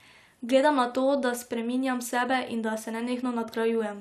Gledam na to, da spreminjam sebe in da se nenehno nadgrajujem.